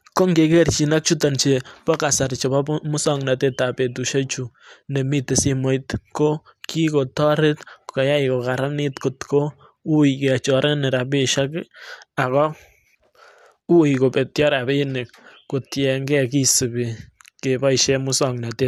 ko ngegerchin ak choton chebo kasari choton chebo miswoknotetab betushek chu nemiten simoit ko kiko toreti koyai kokaranit kotkoui kechorenin rabishek ako ui kobetyo rapinik kotyenke kisubi keboisyen miswoknotetab